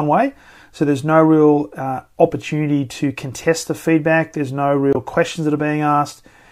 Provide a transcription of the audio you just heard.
way. So there's no real uh, opportunity to contest the feedback. There's no real questions that are being asked.